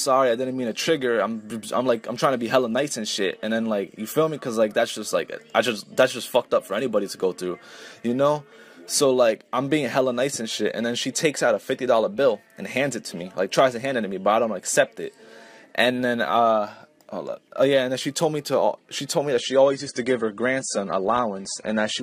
sorry. I didn't mean to trigger. I'm, I'm like, I'm trying to be hella nice and shit. And then like, you feel me? Cause like, that's just like, I just, that's just fucked up for anybody to go through, you know? So like, I'm being hella nice and shit. And then she takes out a fifty dollar bill and hands it to me. Like, tries to hand it to me, but I don't accept it. And then uh, Hold up. Oh yeah, and then she told me to. She told me that she always used to give her grandson allowance, and that she